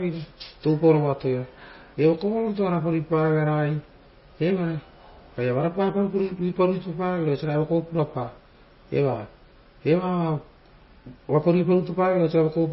toupaoro vo atoea, evo kovo ro rutu oarapa riipa rutu para veira ragai, evara ora pa riipa rutu para vera oisio ra vokovoro purapa, eva eva oapa riipa rutu pa raveira osiora vokovoro